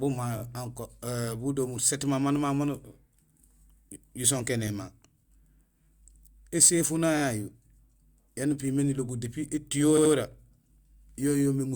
bu ma, budo muséét mamu manu mamu jisonkénéma; éséfuno yayu yaan épimé nilobul depuis étiyoree yo yoomé